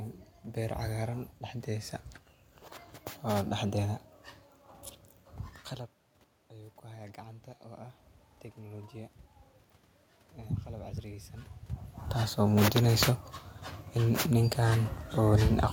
beer cagaran dhexdisa. Qalab ayu kuhaya gacanta oo ah teknolojiya taso mujinesa ini ninkan u yahay nin